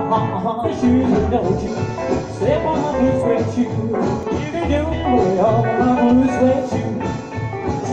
ha ha, shoes, don't do but we all wanna lose weight too.